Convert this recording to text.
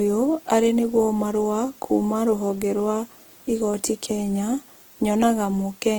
ũyũ arĩ nĩguo marũa kuma rũhonge rwa igoti Kenya, nyonaga mũKenya